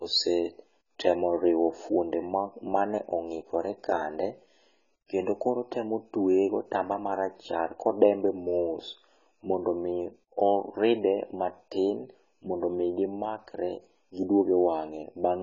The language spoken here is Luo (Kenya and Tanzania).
osetemo riwo fuonde ma mane ong'ikore kande, kendo koro otemo tueye gotamba marachar kodembe mos mondo mi oride matin mondo mi gimakre giduog ewang'e bang'